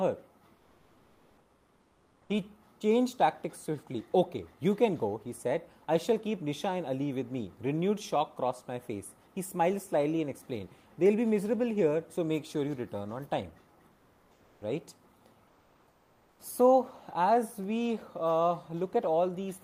her. He changed tactics swiftly. Okay, you can go, he said. I shall keep Nisha and Ali with me. Renewed shock crossed my face. He smiled slyly and explained, They'll be miserable here, so make sure you return on time. Right? So, as we uh, look at all these